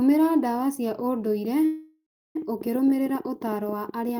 Tũmĩra ndawa cia ũndũire ũkĩrũmĩrĩra ũtaaro wa arĩa mena ũmenyo.